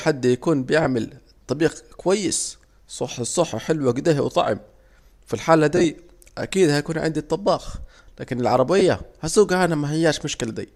حد يكون بيعمل طبيخ كويس حلو اكده وصح الصح وطعم، في الحالة دي أكيد هيكون عندي الطباخ، لكن العربية هسوجها انا ماهياش مشكلة دي